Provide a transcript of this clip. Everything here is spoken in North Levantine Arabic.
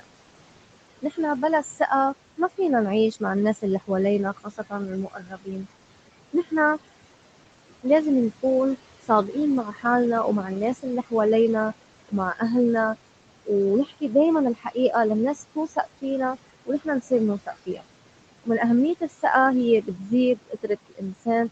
نحن بلا الثقة ما فينا نعيش مع النّاس الّي حولينا خاصّتاً المُقرّبين نحن لازم نكون صادقين مع حالنا ومع النّاس الّي حوالينا ومع أهلنا ونحكي دايماً الحقيقة للنّاس توسئ فينا ونحن نصير نوسئ فيا، ومن أهميّة الثقة هيّ بتزيد إدرة الإنسان